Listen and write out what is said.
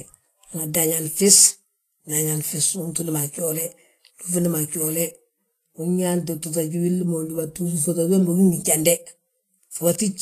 hana adan ñaani, nda añaani fis, untúmma a gjoole, unŧunda ma a gjoole. Unyaanti fuŧaji willi ma undúbatu, fuŧaji wembe wi gí ngi gjande, gfuŧaji